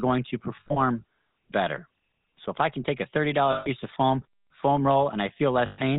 going to perform better. So if I can take a $30 piece of foam foam roll and I feel less pain,